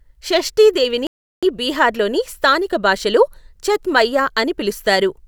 షష్ఠీ దేవిని బీహార్లోని స్థానిక భాషలో ఛత్ మైయ్యా అని పిలుస్తారు.